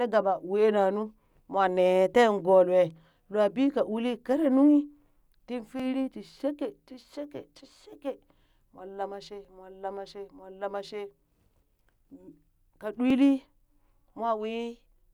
gaɓe wena nu mwa ne teen go lue, lua bii ka uli kere nunghi tin firi ti sheke ti sheke ti sheke, mon lama she mon lama she mon lama she, nka ɗwiili mwa wii